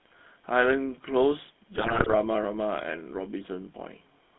Highland close Jalan Rama Rama and Robinson Point